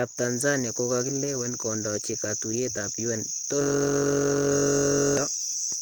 Tanzania kokakilewen kondochi katuyeetab UN tos